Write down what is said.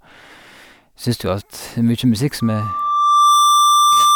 Syns jo at det er mye musikk som er er bra.